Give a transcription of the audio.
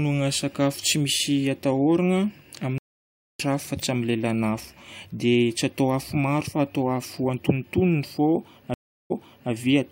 sakafo tsy misy atahôragna amina vaikatr'afo fa tsy amina lelan'afo. Dia tsy atao afo maro fa atao afo antonontonony fô ave atao